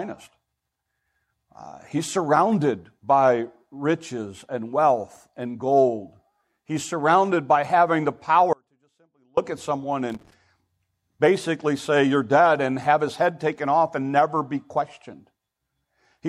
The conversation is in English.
finest. Uh, he's surrounded by riches and wealth and gold. He's surrounded by having the power look at someone and basically say, You're dead, and have his head taken off and never be questioned.